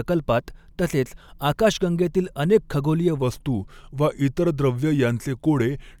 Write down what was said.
प्रकल्पात तसेच आकाशगंगेतील अनेक खगोलीय वस्तू वा इतर द्रव्य यांचे कोडे